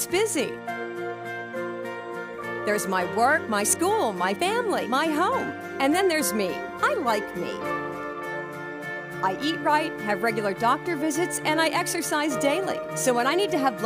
busy. There's my work, my school, my family, my home. And then there's me. I like me. I eat right, have regular doctor visits, and I exercise daily. So when I need to have